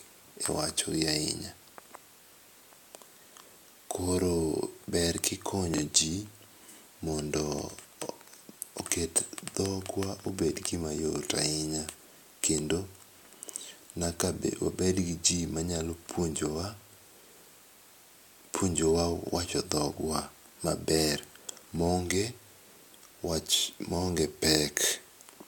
e wacho iye ahinya. Koro ber kikonyo ji mondo oket dhokwa obed gima yot ahinya kendo nyaka obed gi ji manyalo puonjowa puonjowa wacho dhogwa maber maonge wach maonge pek.